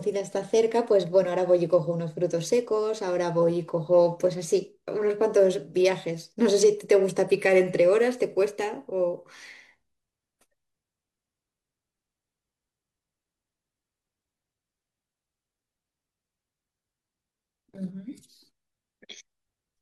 cocina está cerca, pues bueno, ahora voy y cojo unos frutos secos, ahora voy y cojo, pues así, unos cuantos viajes. No sé si te gusta picar entre horas, te cuesta o...